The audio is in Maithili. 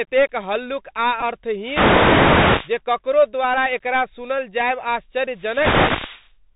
एतेक हल्लुक आ अर्थहीन छैक जे ककरो द्वारा एकरा सुनल जाएब आश्चर्यजनक अछि।